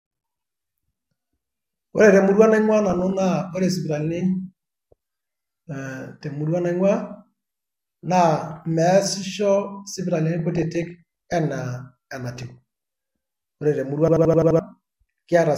Ore temurua naing'ua nanu naa ore sipitalini, eeh temurua naing'ua, naa meesisho sipitalini kutiti enaa enatiu. Ore temurua kiata